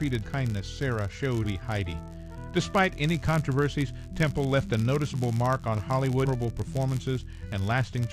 treated kindness Sarah showed movie, Heidi. Despite any controversies, Temple left a noticeable mark on Hollywood memorable performances and lasting